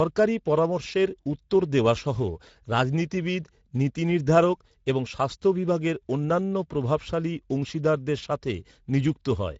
সরকারি পরামর্শের উত্তর দেওয়া সহ রাজনীতিবিদ, নীতিনির্ধারক এবং স্বাস্থ্য বিভাগের অন্যান্য প্রভাবশালী অংশীদারদের সাথে নিযুক্ত হয়।